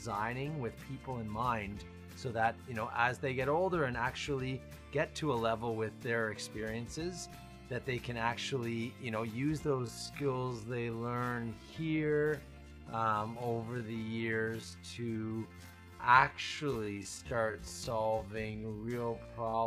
designing with people in mind so that, you know, as they get older and actually get to a level with their experiences, that they can actually, you know, use those skills they learn here um, over the years to actually start solving real